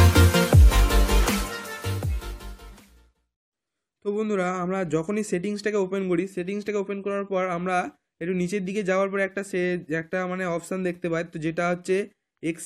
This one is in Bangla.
তো বন্ধুরা আমরা যখনই সেটিংসটাকে ওপেন করি সেটিংসটাকে ওপেন করার পর আমরা একটু নিচের দিকে যাওয়ার পর একটা সে একটা মানে অপশান দেখতে পাই তো যেটা হচ্ছে